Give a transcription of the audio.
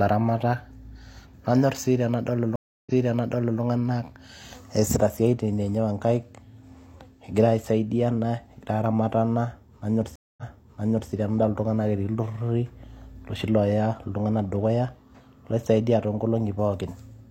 ilaramatak anyorr sii tenadol iltung'anak eesita isiaitin enye onkaik egira aisaidiana egira aramatana nanyorr sii tenadol iltung'anak etii ilturruri iloshi looya iltung'anak dukuya loisaidia toonkolong'i pookin.